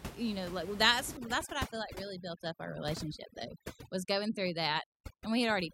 you know, like well, that's that's what I feel like really built up our relationship though was going through that, and we had already